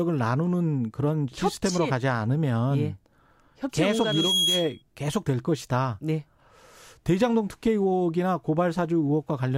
나누는 그런 협치. 시스템으로 가지 않으면 예. 계속 공간은. 이런 게 계속 될 것이다. 네. 대장동 특혜 의혹이나 고발 사주 의혹과